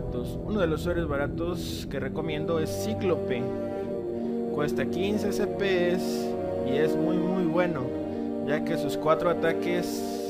baratos. Uno de los héroes baratos que recomiendo es Cíclope. Cuesta 15 CPS y es muy muy bueno, ya que sus cuatro ataques